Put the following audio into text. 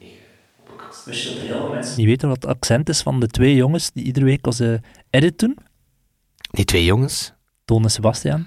enige poppenkast. Wist je dat er heel veel mensen niet weten wat het accent is van de twee jongens die iedere week als edit doen? Die twee jongens? Toon en Sebastian.